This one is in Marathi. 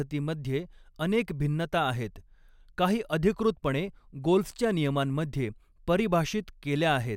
पद्धतीमध्ये अनेक भिन्नता आहेत, काही अधिकृतपणे गोल्फच्या नियमांमध्ये परिभाषित केल्या आहेत.